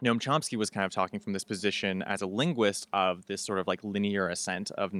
Noam Chomsky was kind of talking from this position as a linguist of this sort of like linear ascent of